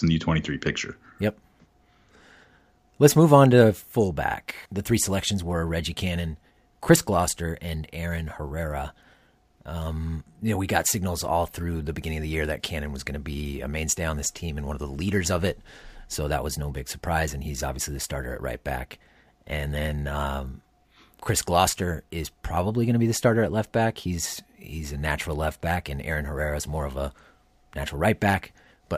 in the U twenty three picture. Yep. Let's move on to fullback. The three selections were Reggie Cannon, Chris Gloster, and Aaron Herrera. Um, you know, we got signals all through the beginning of the year that Cannon was going to be a mainstay on this team and one of the leaders of it. So that was no big surprise. And he's obviously the starter at right back. And then um, Chris Gloster is probably going to be the starter at left back. He's he's a natural left back, and Aaron Herrera is more of a natural right back. But